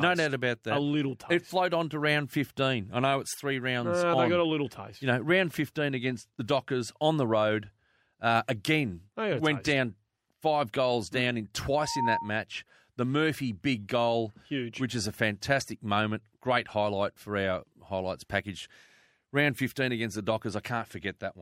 No doubt about that. A little taste. It flowed on to round 15. I know it's three rounds. No, uh, on. they got a little taste. You know, round 15 against the Dockers on the road. Uh, again, went taste. down five goals down in twice in that match. The Murphy big goal, huge, which is a fantastic moment. Great highlight for our highlights package. Round 15 against the Dockers. I can't forget that